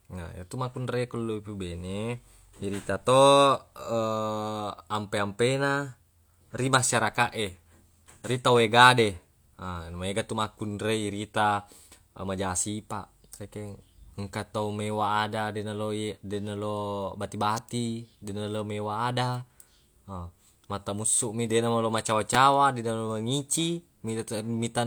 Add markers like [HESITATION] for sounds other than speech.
na yetu makkunreiye ku lo ipubene irita to [HESITATION] ampe-ampena ri masyarakaq e ri to egade, mega tu makkunrei irita mega sipaq rekeng engka tau mewa ada deq nalo ye- deq nalo bati-bati deq nalo mewa ada he mattamussuq mi deq nelo macawa-cawa deq nalo mangicciq mita to mita